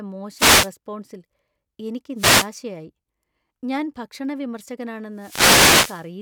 മോശം റെസ്‌പൊൺസിൽ എനിക്ക് നിരാശയായി. ഞാൻ ഭക്ഷണ വിമർശകനാണെന്ന് അയാൾക്ക്